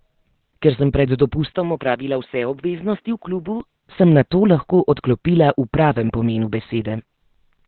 Ker sem pred dopustom opravila vse obveznosti v klubu, sem nato lahko odklopila v pravem pomenu besede.